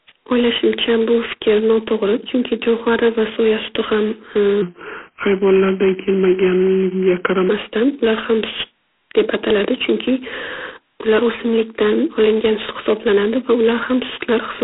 O'ylashimcha bu fikr noto'g'ri chunki jo'xori va soya suti ham hayvonlardan kelmaganligiga qaramasdan ular ham sut deb ataladi. Chunki ular o'simliklardan olingan hisoblanadi va ular ham sutlar